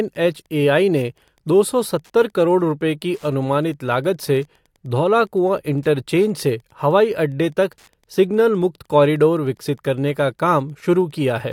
NHAI ने दो सौ सत्तर करोड़ रुपये की अनुमानित लागत से धौलाकुंआ इंटरचेंज से हवाईअड्डे तक सिग्नल मुक्त कॉरिडोर विकसित करने का काम शुरू किया है।